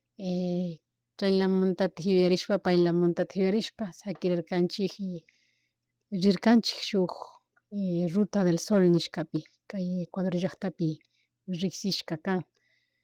chaylamantatik yuyashpa paylamuntatik yuyarishpa sharikirirkanchik rirkanchik shuk y ruta del sol nishkapi kay Ecuador llacktapi rickshishka kan